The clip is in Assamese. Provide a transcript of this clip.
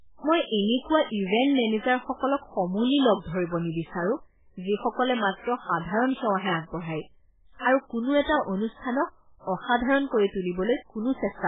মই এনেকুৱা ইভেন্ট মেনেজাৰসকলক সমূলি লগ ধৰিব নিবিচাৰোঁ যিসকলে মাত্ৰ সাধাৰণ সেৱাহে আগবঢ়ায় আৰু কোনো এটা অনুষ্ঠানক অসাধাৰণ কৰি তুলিবলৈ কোনো চেষ্টা